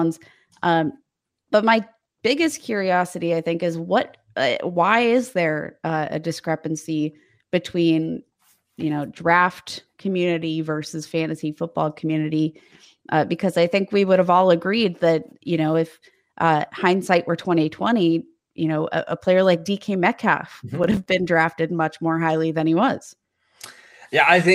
Um, but my biggest curiosity, I think, is what uh, why is there uh, a discrepancy between you know draft community versus fantasy football community? Uh, because I think we would have all agreed that you know if uh, hindsight were twenty twenty, you know a, a, player like DK Metcalf mm-hmm. would have been drafted much more highly than he was. Yeah, I think